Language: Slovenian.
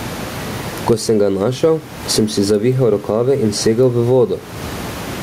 Ko sem ga našel, sem si zavihal rokave in segel v vodo.